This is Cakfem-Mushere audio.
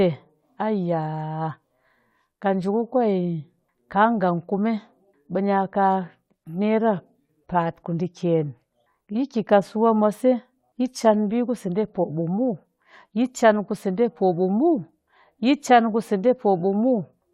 ayaaaa kat nji ku kwe kangang kume nya ka naira paat kuɗiikyen. Yi ki kasuwa mwase yi chan ɓiikuseɗe poɓuum muw, yi chan kuseɗe poɓuum muw yi chan kuseɗe poɓuum muw